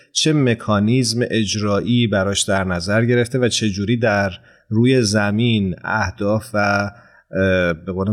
چه مکانیزم اجرایی براش در نظر گرفته و چه جوری در روی زمین اهداف و به قول